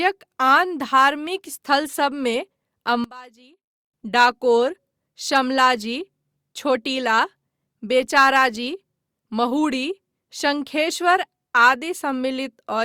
आन धार्मिक स्थलसभमे अम्बाजी, डाकोर, शमलाजी, छोटीला, बेचाराजी, महुडी, शंखेश्वर आदि सम्मिलित